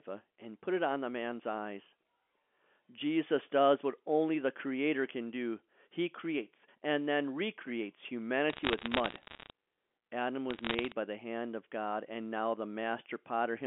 and put it on the man's eyes. Jesus does what only the Creator can do He creates and then recreates humanity with mud. Adam was made by the hand of God, and now the master potter